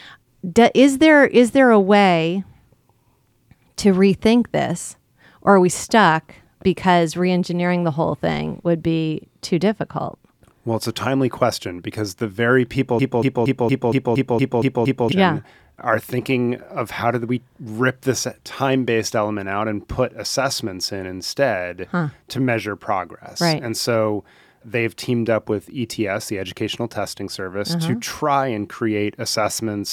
is there is there a way to rethink this or are we stuck? because reengineering the whole thing would be too difficult. Well, it's a timely question because the very people yeah. are thinking of how do we rip this time based element out and put assessments in instead huh. to measure progress. Right. And so they've teamed up with ETS, the Educational Testing Service, uh-huh. to try and create assessments